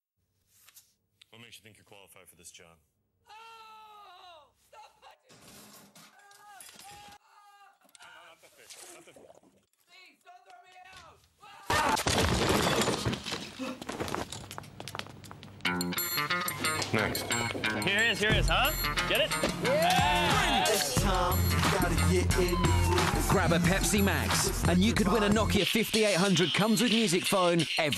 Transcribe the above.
What makes you think you're qualified for this job? Oh! Stop punching! Ah! Ah! No, not the fish. Not the fish. Please, don't throw me out! Ah! Next. Here it is, here it is, huh? Get it? Yeah! Grab a Pepsi Max, and you could win a Nokia 5800 comes with music phone every